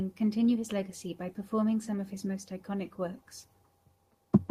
continue his legacy by performing some of his most iconic works.